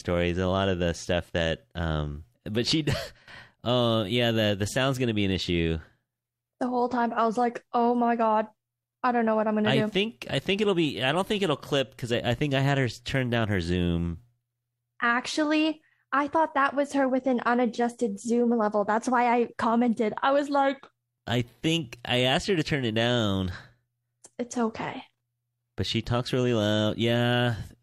stories. A lot of the stuff that, um, but she, oh yeah, the the sound's gonna be an issue. The whole time I was like, oh my god, I don't know what I'm gonna I do. I think I think it'll be. I don't think it'll clip because I, I think I had her turn down her Zoom. Actually, I thought that was her with an unadjusted zoom level. That's why I commented. I was like, I think I asked her to turn it down. It's okay. But she talks really loud. Yeah,